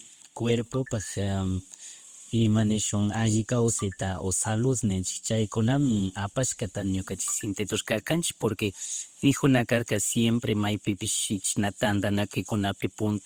cuerpopak ima nishuk alli kawsayta o salud nenchek chaykunami apashkata ñukanchick sintedurkarkanchik porque yuyayjuna nirkaja simepre maypipish chaina tandanakuykunapi punta